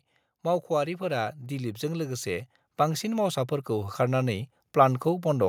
मावख’आरिफोरा दिलीपजों लोगोसे बांसिन मावसाफोरखौ होखारनानै प्लान्टखौ बन्द'